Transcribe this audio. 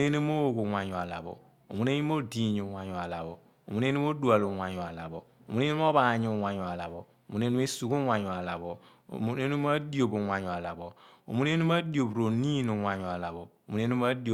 omuniinum oogh uwanyu alha pho omunimom, odiiny uwayu alah pho omunium odual uwayu alah pho omune nuom omuninum odual uwanghu alah pho omuninium a diop uwayu alah pho omuniniom a diop roniin uwayow alha pho omunemum a diop